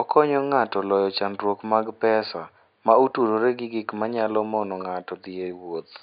Okonyo ng'ato loyo chandruok mag pesa ma otudore gi gik ma nyalo mono ng'ato dhi e wuoth.